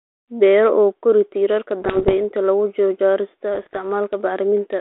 beero oo kori tiirarka dambe inta lagu jiro jarista. Isticmaalka bacriminta